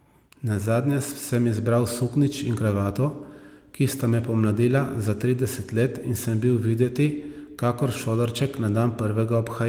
Nazadnje sem izbral suknjič in kravato, ki sta me pomladila za trideset let in sem bil videti kakor šolarček na dan prvega obhajila.